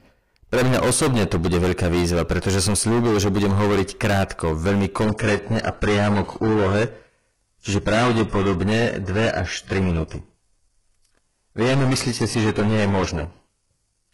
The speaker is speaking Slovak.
Pre mňa osobne to bude veľká výzva, pretože som slúbil, že budem hovoriť krátko, veľmi konkrétne a priamo k úlohe, čiže pravdepodobne 2 až 3 minúty. Viem, myslíte si, že to nie je možné.